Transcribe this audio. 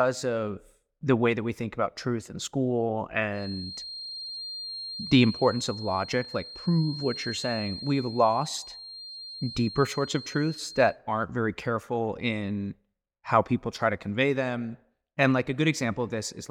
of the way that we think about truth in school and the importance of logic, like prove what you're saying, we've lost deeper sorts of truths that aren't very careful in how people try to convey them. And like a good example of this is